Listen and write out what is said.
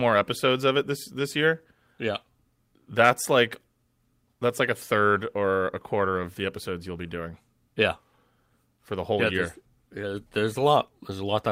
more episodes of it this this year. Yeah. That's like that's like a third or a quarter of the episodes you'll be doing Yeah. for the whole yeah, year. There's, yeah, there's a lot. There's a lot that